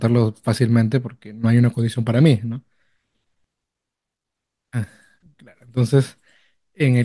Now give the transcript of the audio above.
levantarlo fácilmente porque no hay una condición para mí, ¿no? Claro, entonces... En